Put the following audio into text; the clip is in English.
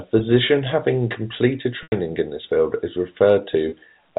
physician having completed training in this field is referred to